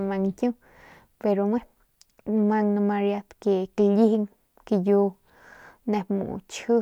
mjang nkiu pero me man no ma riat ke kilijiñ y kiyu nep muu tchjijiñ